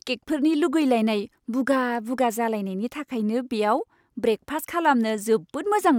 पेनकेकफोरनि लुगैलायनाय बुगा बुगा जालायनायनि थाखायनो बेयाव ब्रेकफास्ट खालामनो जोबोद मोजां